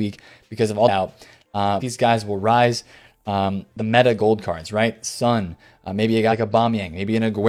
week because of all out. Uh, these guys will rise um, meta gold cards, right? Son, uh, maybe a guy like a Aubameyang, maybe an